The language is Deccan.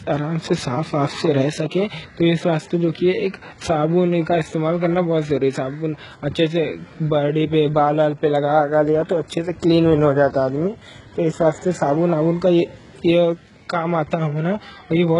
آرام سے صاف آف سے رہ سکے تو اس واسطے ایک صابن کا استعمال کرنا بہت ضروری صابن اچھے سے باڈی پہ، بال وال پہ لگا لیا تو اچھے سے کلین ہو جاتا آدمی تو اس واسطے صابن کا یہ کام آتا، ہمنا یہ بہت